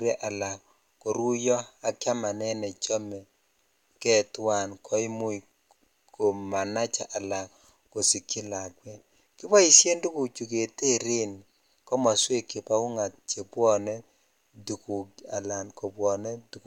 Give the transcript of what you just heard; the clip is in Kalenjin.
alan koruyo ak chamanet nechomekei twan komuch kosikyi lakwet kiboshen tuguchu keteren komoswek chebo ungat keteren komabwa ako kobwone tuguk